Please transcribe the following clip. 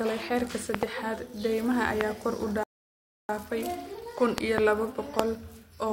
galay heerka seddexaad, deymaha ayaa kor u dhaafay kun iyo laba boqol oo